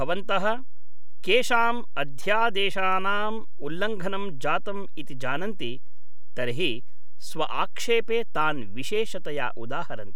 भवन्तः, केषाम् अध्यादेशानाम् उल्लङ्घनं जातम् इति जानन्ति, तर्हि स्व आक्षेपे तान् विशेषतया उदाहरन्तु।